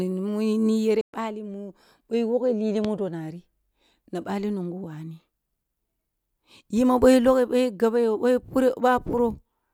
muyera bali boh wo geh lili mudonari, na bali nungn waneh yima boh i logey boh i gabeh boh a puro,